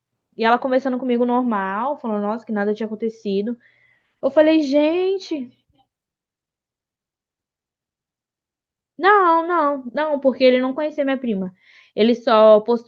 E ela conversando comigo normal, falando, nossa, que nada tinha acontecido. Eu falei, gente, não, não, não, porque ele não conhecia minha prima. Ele só postou